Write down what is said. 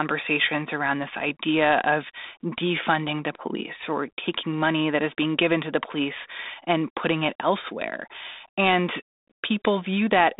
conversations around this idea of defunding the police or taking money that is being given to the police and putting it elsewhere. And people view that